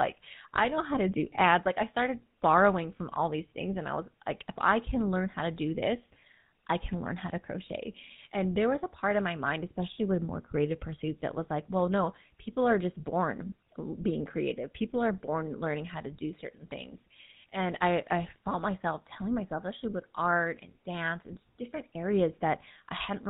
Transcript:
Like, I know how to do ads. Like, I started borrowing from all these things, and I was like, if I can learn how to do this, I can learn how to crochet. And there was a part of my mind, especially with more creative pursuits, that was like, well, no, people are just born being creative. People are born learning how to do certain things. And I, I found myself telling myself, especially with art and dance and just different areas that I hadn't